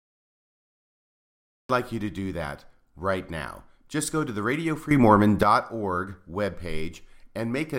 like you to do that right now. Just go to the radiofreemormon.org webpage and make a